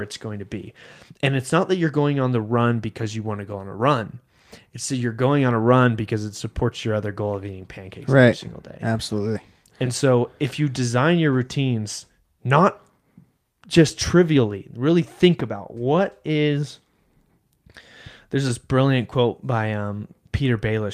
it's going to be. And it's not that you're going on the run because you want to go on a run. It's that you're going on a run because it supports your other goal of eating pancakes right. every single day. Absolutely. And so if you design your routines not just trivially, really think about what is there's this brilliant quote by um, Petyr Baelish